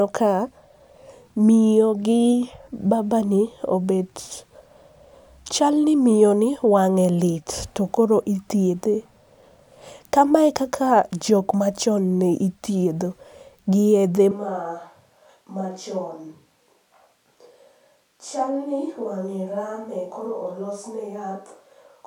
ka miyo gi babani obet ,chalni miyoni wang'e lit to koro ithiedhe. Kamae e kaka jok machon ne ithiedho gi yedhe machon. Chalni wang'e rame, koro olosne yath